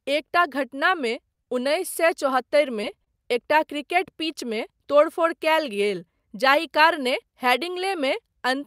एकटा घटनामे उन्नैस सए चौहत्तरिमे एकटा क्रिकेट पिचमे तोड़फोड़ कयल गेल जाहि कारणेँ हेडिंग्लेमे